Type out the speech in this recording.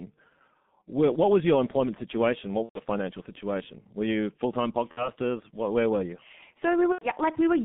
What was your employment situation? What financial situation? Were you full time podcasters? Where were you? So we were like we were